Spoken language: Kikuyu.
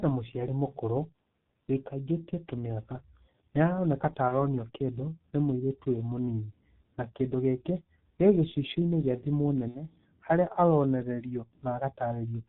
mũciari mũkũrũ ũikangĩtie tũ mĩaka. Nĩaroneka ta aronio kĩndũ nĩ mũirĩtu ũyũ mũnini, na kĩndũ gĩkĩ gĩ gĩcicio-inĩ gĩa thimũ nene, harĩa aronererio na agatarĩrio